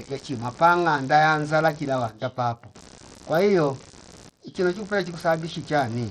chimwa kanganda yanzala chila wanda papo kwa hio chiloch kupele chikusambishi chani